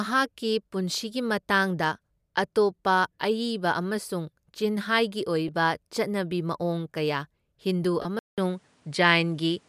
ꯃꯍꯥꯛꯀꯤ ꯄꯨꯟꯁꯤꯒꯤ ꯃꯇꯥꯡꯗ ꯑꯇꯣꯞꯄ ꯑꯏꯕ ꯑꯃꯁꯨꯡ ꯆꯤꯟꯍꯥꯏꯒꯤ ꯑꯣꯏꯕ ꯆꯠꯅꯕꯤ ꯃꯑꯣꯡ ꯀꯌꯥ ꯍꯤꯟꯗꯨ ꯑꯃꯁꯨꯡ ꯖꯩꯢꯟꯒꯤ